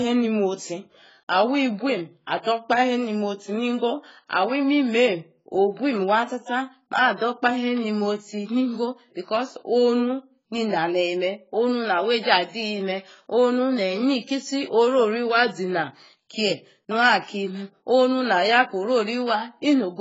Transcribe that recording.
nimosti, a wibuim adokpahe nimkmosti ningo, a-wimimeim, obuim wa-tsa-tsa adir-okpuhe nimosti-ningo because onu ninaneyi me-onu na weje adii. Onu nei inyrikisti orior wa zenong kie nua ki me. Onu na yor no oriori wa inogogo